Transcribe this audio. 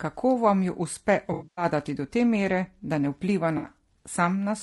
Kako vam jo uspe obvladati do te mere, da ne vpliva na sam